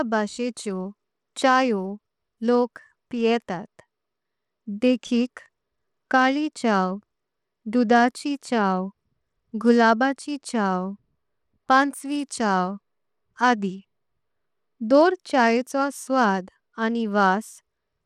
भाषेच्यो चायो लोक पियतात। देकिक काळी चाव दूधाची चाव गुलाबाची चाव। पांचवी चाव आदि दोर चायेको स्वाद आनी वास